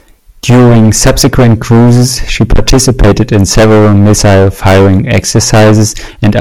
During subsequent cruises, she participated in several missile firing exercises and